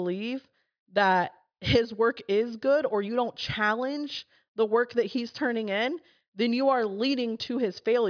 believe that his work is good or you don't challenge the work that he's turning in, then you are leading to his failure.